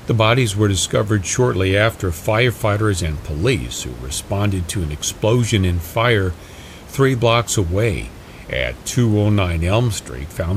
the bodies were discovered shortly after firefighters and police who responded to an explosion and fire three blocks away at 209 Elm Street found